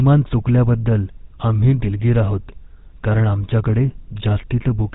विमान चुकल्याबद्दल आम्ही दिलगीर आहोत, कारण आमच्याकडे जास्तीचं बुकिंग